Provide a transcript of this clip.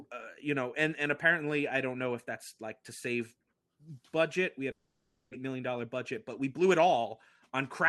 uh, you know, and, and apparently, I don't know if that's like to save budget. We had million budget, but we blew it all on